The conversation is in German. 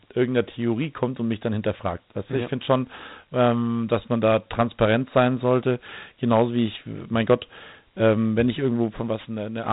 irgendeiner Theorie kommt und mich dann hinterfragt. Also ja. ich finde schon, ähm, dass man da transparent sein sollte. Genauso wie ich, mein Gott, ähm, wenn ich irgendwo von was eine, eine